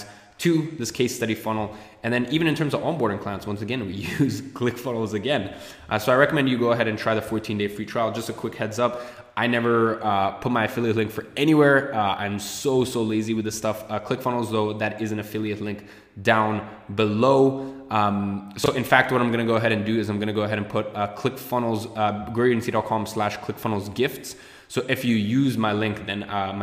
to this case study funnel. And then even in terms of onboarding clients, once again, we use ClickFunnels again. Uh, so I recommend you go ahead and try the 14 day free trial. Just a quick heads up. I never uh, put my affiliate link for anywhere. Uh, I'm so, so lazy with this stuff. Uh, ClickFunnels though, that is an affiliate link down below. Um, so in fact, what I'm gonna go ahead and do is I'm gonna go ahead and put uh, ClickFunnels, uh, slash ClickFunnels gifts. So if you use my link, then uh, my